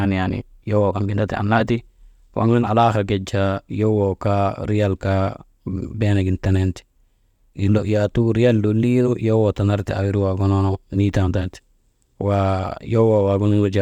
yaani, yowoo kan kindate annaa ti, waŋ yaŋ alaakak yak jaa riyal kaa yowoo kaa beenagin tenen ti. «hesitation» riyal lolii yowoo tanar ti aawirii waagunu, niitandaati, waa yowoo waagunu